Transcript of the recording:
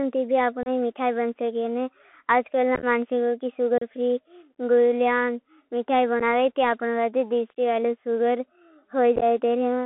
सुन। ते भी आपने भी मिठाई बन सके। आजकलना मानसे को की सुगर फ्रीक गुल्या मिठाई बनावे। ते आपने गाज़े दीश्टी वाले सुगर होई जाए